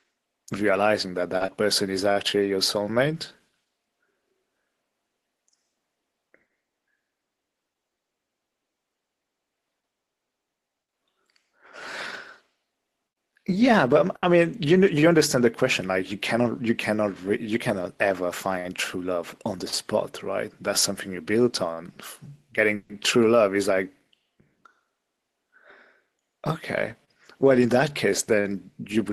realizing that that person is actually your soulmate, Yeah, but um, I mean, you kn- you understand the question. Like, you cannot you cannot re you cannot ever find true love on the spot, right? That's something you built on. Getting true love is like, okay, well, in that case, then you would